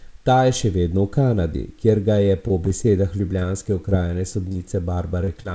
Ta je še vedno v Kanadi, kjer ga je po besedah ljubljanske okrajne sodnice Barbare